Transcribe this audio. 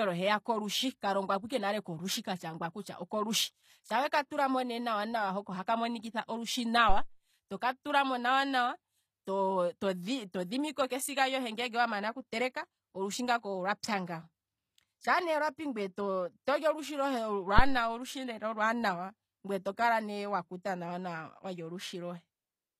heya kolushi, keliko kalongwa kolushi, katshangwa nale kutya oko lushi, shaa weka tulamo nawa nawa, ohaka monikitha olushi nawa, toka tulamo nawa nawa, to- to- to dhimiko kesiga lyohe ngeenge wa mana oku teleka, olushi ngaka olwapya nga, shaa ne lwapi. ngwee toli olushi lohe olwaanawa olushi lela olwaanawa, ngweye tokala ne wakuta walya olushi lohe.